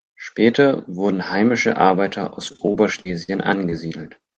Später wurden heimische Arbeiter aus Oberschlesien angesiedelt.